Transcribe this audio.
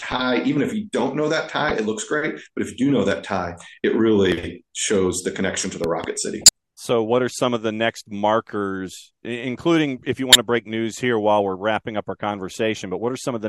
tie. Even if you don't know that tie, it looks great. But if you do know that tie, it really shows the connection to the Rocket City. So, what are some of the next markers, including if you want to break news here while we're wrapping up our conversation? But what are some of the